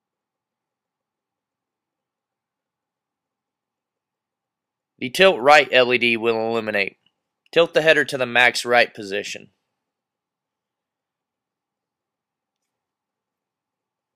The tilt right LED will illuminate. Tilt the header to the max right position.